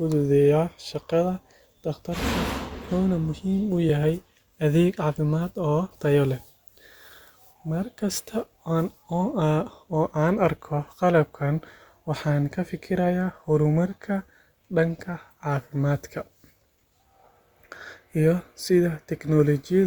fududeeyaa shaqada dhaqtarka, wuxuuna muhiim u yahay adeeg caafimaad oo tayo leh. Markasta oo aan arko qalabkan, waxaan ka fikirayaa horumarka dhanka caafimaadka iyo sida teknoolojiyadda